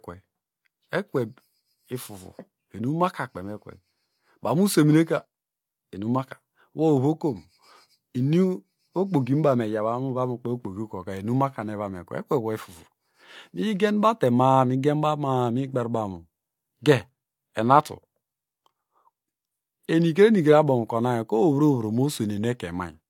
mekwe ekwe ifufuka enumaka kpey me kise banu musemuneka enumaka kpey wo ovokom? Ini okpokinubaw meyawa ovamu kpe okpoki ukoka enumaka nuevamekwe ekwekwo ifufu miyigenbaw te ma- a genbaw ma- a iyikperbaw mamu gen enatu enikrenuabomukomayo ku owuvrovo mosene enuekeny many